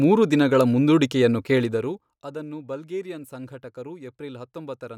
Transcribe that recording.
ಮೂರು ದಿನಗಳ ಮುಂದೂಡಿಕೆಯನ್ನು ಕೇಳಿದರು, ಅದನ್ನು ಬಲ್ಗೇರಿಯನ್ ಸಂಘಟಕರು ಏಪ್ರಿಲ್ ಹತ್ತೊಂಬತ್ತರಂದು